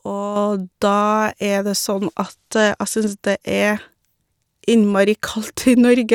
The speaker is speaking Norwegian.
Og da er det sånn at jeg syns det er innmari kaldt i Norge.